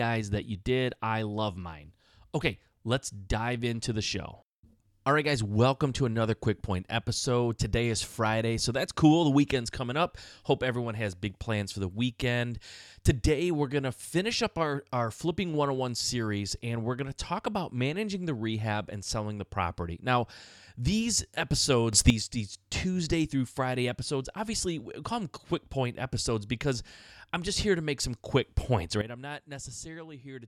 guys that you did i love mine okay let's dive into the show all right, guys, welcome to another Quick Point episode. Today is Friday, so that's cool. The weekend's coming up. Hope everyone has big plans for the weekend. Today, we're going to finish up our, our Flipping 101 series and we're going to talk about managing the rehab and selling the property. Now, these episodes, these, these Tuesday through Friday episodes, obviously we call them quick point episodes because I'm just here to make some quick points, right? I'm not necessarily here to